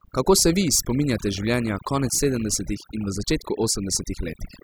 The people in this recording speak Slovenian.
Kako se vi spominjate življenja konec sedemdesetih in v začetku osemdesetih letih?